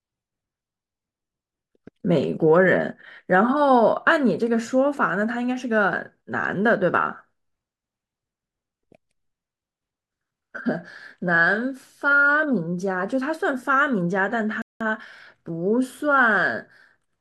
美国人。然后按你这个说法，那他应该是个男的，对吧？男发明家，就他算发明家，但他不算